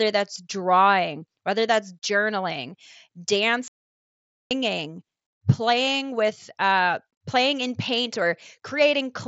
that's drawing, whether that's journaling, dancing, singing, playing with uh, playing in paint or creating